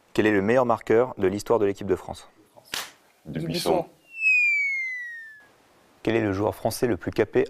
Quel est le meilleur marqueur de l'histoire de l'équipe de France Du, du Quel est le joueur français le plus capé